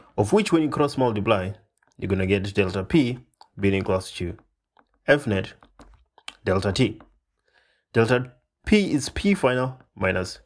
of which when you cross multiply, you're going to get delta p being equals to fnet delta t. Delta p is p final minus